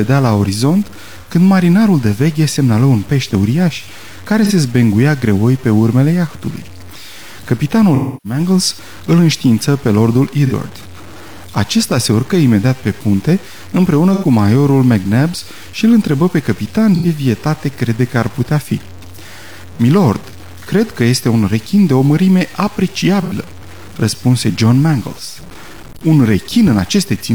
vedea la orizont când marinarul de veche semnală un pește uriaș care se zbenguia greoi pe urmele iahtului. Capitanul Mangles îl înștiință pe lordul Edward. Acesta se urcă imediat pe punte împreună cu majorul McNabs și îl întrebă pe capitan vietate crede că ar putea fi. Milord, cred că este un rechin de o mărime apreciabilă, răspunse John Mangles. Un rechin în aceste